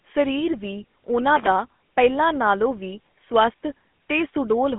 ਸਰੀਰ ਵੀ ਉਹਨਾਂ ਦਾ ਪਹਿਲਾਂ ਨਾਲੋਂ ਵੀ ਸੁਅਸਥ ਤੇ ਸੁਡੌਲ